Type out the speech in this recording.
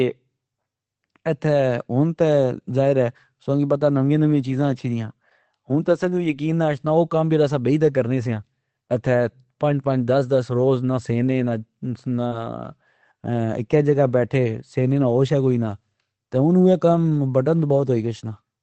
کہ اتہ ہن تہ ،ذائر اہہ تسا کی پتا نویا نویا چیزا اچھی ریا ،ہن تہ اسا کی وی یقین نہ اچھنا او کم جیڑا اسا بئی تہ کرنے سیا ات، پنج، پنج دس، دس روز نا سینے نا اکہ جگہ بیٹھے ۔سینے نا ہوش کوئی نا ۔ہن اوئے کم بٹن دباوتہ ہوئی گچھنا۔